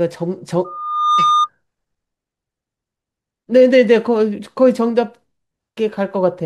정, 정, 네네네, 거의, 거의 정답게 갈 것 같아요.